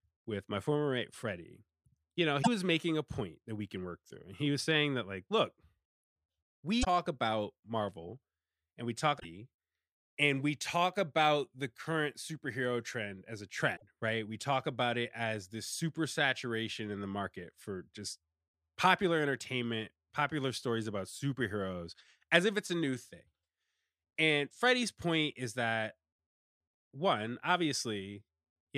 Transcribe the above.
with my former mate Freddie, you know, was making a point that we can work through. And he was saying that, like, look, we talk about Marvel and we talk DC and we talk about the current superhero trend as a trend, right? We talk about it as this super saturation in the market for just popular entertainment, popular stories about superheroes, as if it's a new thing. And Freddie's point is that one, obviously,